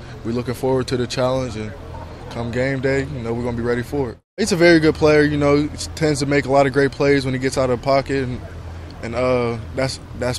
we're looking forward to the challenge, and come game day, you know, we're going to be ready for it. He's a very good player. You know, he tends to make a lot of great plays when he gets out of the pocket, and, and uh, that's that's